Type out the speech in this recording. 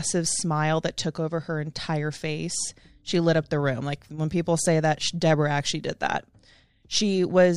smile that took over her entire face. She lit up the room. Like when people say that, Deborah actually did that. She was